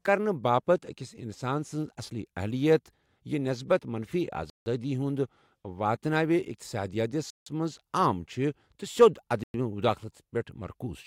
كرنہٕ باپتھ اكِس اِنسان سٕنز اصلی اہلِیت ، یہِ نٮ۪سبت منفی آزٲدی ہندِ واتناوِ ، اِقتصٲدِیاتس منز عام چھِ تہٕ سیود عدم مُداخلتس پیٹھ مركوُز